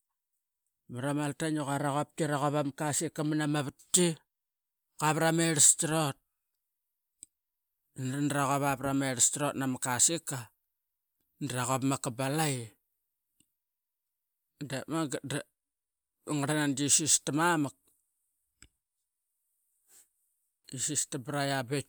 mara maltain era quap ama kasika mana ma munga vama vatki qua vara erlski rot. Dama raquap vara merlski nama kasika dra quap ama kabalayi dep magat da ma ngarlnangi ki sistam brai beki